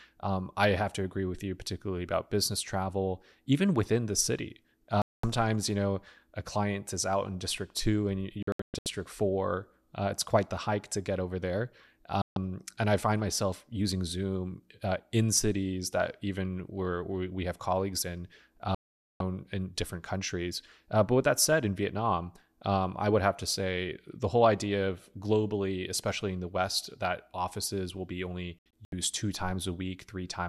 Um, I have to agree with you, particularly about business travel, even within the city. Uh, sometimes, you know, a client is out in District 2 and you're in District 4. Uh, it's quite the hike to get over there. Um, and I find myself using Zoom uh, in cities that even where we have colleagues in, uh, alone in different countries. Uh, but with that said, in Vietnam, um, I would have to say the whole idea of globally, especially in the West, that offices will be only used two times a week, three times